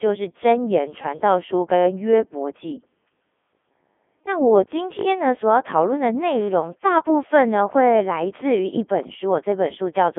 就是《箴言》、《传道书》跟《约伯记》。那我今天呢，所要讨论的内容，大部分呢会来自于一本书，这本书叫做